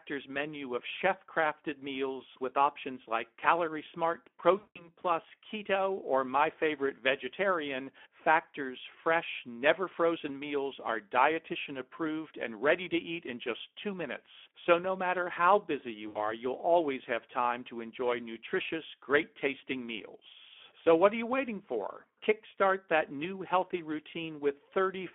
Factor's menu of chef crafted meals with options like Calorie Smart, Protein Plus, Keto, or my favorite, Vegetarian, Factor's fresh, never frozen meals are dietitian approved and ready to eat in just two minutes. So no matter how busy you are, you'll always have time to enjoy nutritious, great tasting meals. So, what are you waiting for? Kickstart that new healthy routine with 35